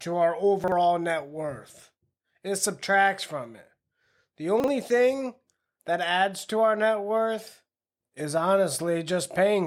to our overall net worth? It subtracts from it. The only thing that adds to our net worth is honestly just paying